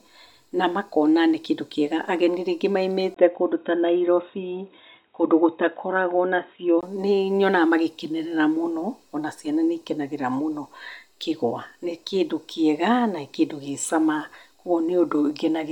na makona nĩ kĩndũ kĩega. Ageni rĩngĩ maumĩte kũndũ ta Nairobi, kũndũ gũtakoragwo nacio. Nĩnyonaga magĩkenerera mũno, ona ciana nĩikenagĩrĩra mũno kĩgwa. Nĩ kĩndũ kĩega na kĩndũ gĩcama, nĩ ũndũ ngenagĩrĩra